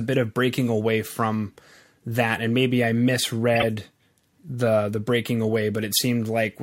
bit of breaking away from that, and maybe I misread the the breaking away, but it seemed like